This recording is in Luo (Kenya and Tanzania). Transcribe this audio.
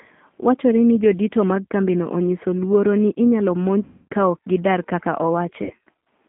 Wachore ni jodito mag kambino onyiso luoro ni inyalo monjgi kaokgi dar kaka owachi.